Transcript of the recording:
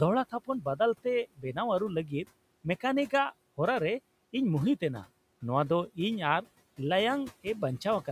ᱫᱚᱦᱲᱟᱛᱷᱟᱯᱚᱱ ᱵᱟᱫᱟᱞᱛᱮ ᱵᱮᱱᱟᱣ ᱟᱹᱨᱩ ᱞᱟᱹᱜᱤᱫ ᱢᱮᱠᱟᱱᱤᱠᱼᱟᱜ ᱦᱚᱨᱟ ᱨᱮ ᱤᱧ ᱢᱩᱦᱤᱛ ᱮᱱᱟ ᱾ ᱱᱚᱣᱟ ᱫᱚ ᱤᱧ ᱟᱨ ᱞᱟᱭᱚᱝ ᱮ ᱵᱟᱧᱪᱟᱣ